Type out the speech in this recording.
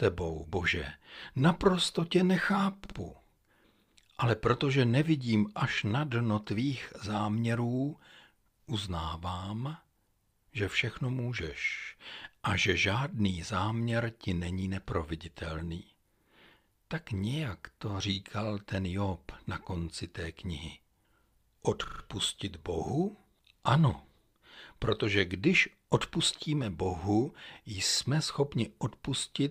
tebou, Bože, naprosto tě nechápu ale protože nevidím až na dno tvých záměrů, uznávám, že všechno můžeš a že žádný záměr ti není neproviditelný. Tak nějak to říkal ten Job na konci té knihy. Odpustit Bohu? Ano, protože když odpustíme Bohu, jsme schopni odpustit